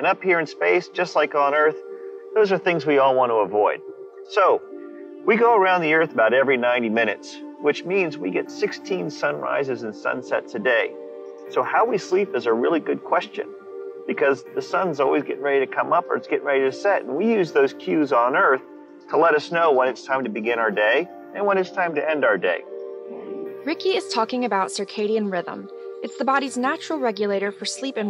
And up here in space, just like on Earth, those are things we all want to avoid. So, we go around the Earth about every 90 minutes, which means we get 16 sunrises and sunsets a day. So, how we sleep is a really good question because the sun's always getting ready to come up or it's getting ready to set. And we use those cues on Earth to let us know when it's time to begin our day and when it's time to end our day. Ricky is talking about circadian rhythm. It's the body's natural regulator for sleep and